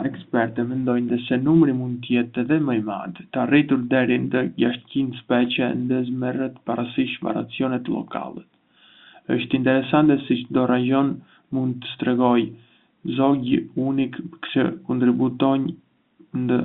ekspertë mendojndë se numri mund të jetë edhé më i madh, të arritur deri ndë gjasht-qind specie ndëse merret parasysh variacionet lokale. Është interesante si çdo rajon mund të strehojë zogj unikë që kontribuojndë ndë